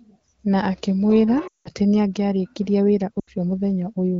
Na akĩmwĩra atĩ nĩangia rĩkirie wĩra ũcio mũthenya ũyu